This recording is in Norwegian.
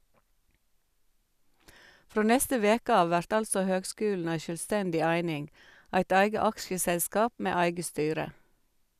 Frå neste veke av vert altså høgskulen ei sjølvstendig eining, eit eige aksjeselskap med eige styre.